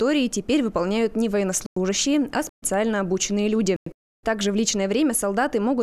теперь выполняют не военнослужащие, а специально обученные люди. Также в личное время солдаты могут